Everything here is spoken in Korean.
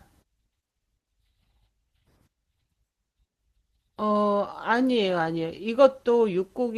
어, 아니에요, 아니에요. 이것도 육고기의